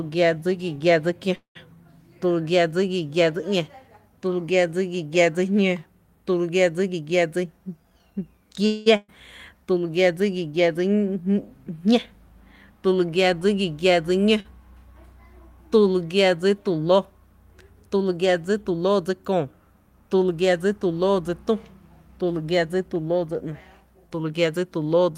gia dsi giⱥ giⱥ dsi kió, tü lu gia dsi giⱥ giⱥ dsi ´ñá, tü lu gia dsi giⱥ giⱥ dsi jñǿǿ, tü lu gia dsi giⱥ giⱥ dsi giⱥⱥ, tü lu gia dsi giⱥ giⱥ dsi jñá, tü lu gia dsi giⱥ giⱥ dsi ñó, tü lu gia dsi tu lóÓ. tü lu gia dsi tu lóó dsi köö, tü lu gia dsi tu lóó dsi tü, tü lu gia dsi tu lóó dsi ‘ni, tü lu gia dsi tu lóó